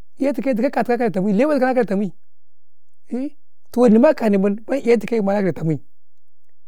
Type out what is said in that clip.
dikau katikau ka tami lewe tukai, ka tami to Nnima ka inni, bay eh tukama na tami